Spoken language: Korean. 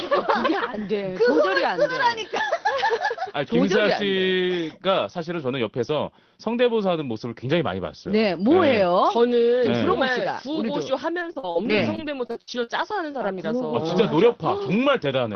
그게 안 돼. 그 조절이 안 돼. 끊으라니까. 아, 아니, 김세 씨가 사실은 저는 옆에서 성대모사 하는 모습을 굉장히 많이 봤어요. 네, 뭐예요? 네. 저는 네. 정말 구호고쇼 하면서 없는 네. 성대모사 쥐어 짜서 하는 사람이라서 아, 아 진짜 노력파 정말 대단해.